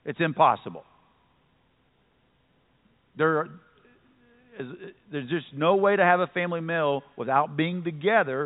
it's impossible. There are, is, there's just no way to have a family meal without being together